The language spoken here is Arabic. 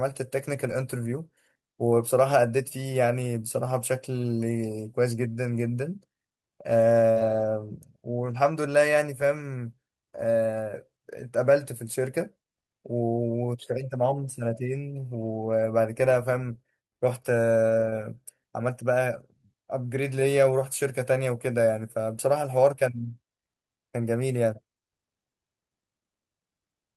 عملت التكنيكال انترفيو وبصراحه اديت فيه يعني بصراحه بشكل كويس جدا جدا آه والحمد لله يعني فاهم آه اتقبلت في الشركه واشتغلت معاهم سنتين وبعد كده فاهم رحت آه، عملت بقى ابجريد ليا ورحت شركة تانية وكده يعني فبصراحة الحوار كان كان جميل يعني